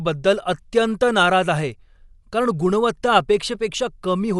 अत्यंत नाराज आहे, कारण गुणवत्ता अपेक्षेपेक्षा कमी